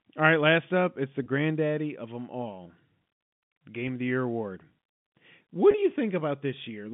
All right, last up, it's the granddaddy of them all, Game of the Year award. What do you think about this year?